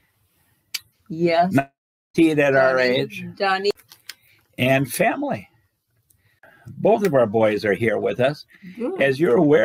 yes. Not guaranteed at Donnie, our age. Donnie. And family. Both of our boys are here with us. Good. As you're aware,